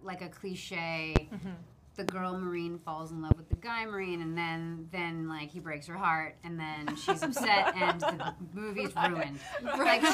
like a cliche. Mm-hmm the girl marine falls in love with the guy marine and then then like he breaks her heart and then she's upset and the movie's right. ruined right. like